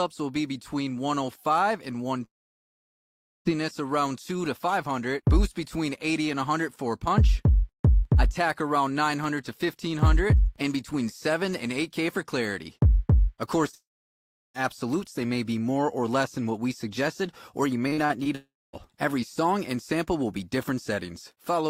will be between 105 and 120. boxiness around 2 to 500. Boost between 80 and 100 for punch. Attack around 900 to 1500 and between 7 and 8K for clarity. Of course, absolutes. They may be more or less than what we suggested, or you may not need all. Every song and sample will be different settings. Follow